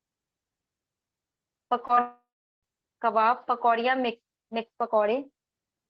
पकौड़े कबाब पकौड़िया mix mix पकौड़े